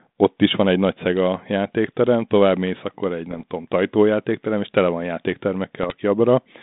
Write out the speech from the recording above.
ott is van egy nagy szega játékterem, tovább mész, akkor egy nem tudom, játékterem, és tele van játéktermekkel a kiabara.